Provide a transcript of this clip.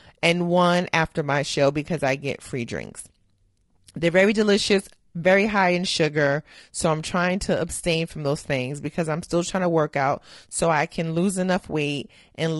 and one after my show because I get free drinks. They're very delicious, very high in sugar. So I'm trying to abstain from those things because I'm still trying to work out so I can lose enough weight and